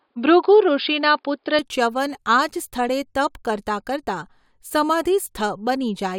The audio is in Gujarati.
ભૃગુઋષિના પુત્ર ચ્યવન આજ સ્થળે તપ કરતાં કરતાં સમાધિસ્થ બની જાય